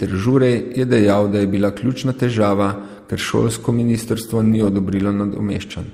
Žurej je dejal, da je bila ključna težava, ker šolsko ministrstvo ni odobrilo nadomeščanj.